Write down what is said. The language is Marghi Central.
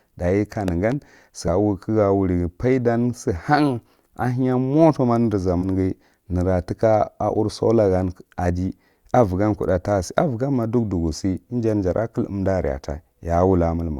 ɗachi ka negan sira ka ga wuri ghi faiɗan sihan aheya mota ma ne zamanghi nera tika a u sola gan aɗi a vagan kuɗɗa tha tasi, a vagan ma ɗukɗuka siy igan jara klumiɗa arer atai ya a wula a malme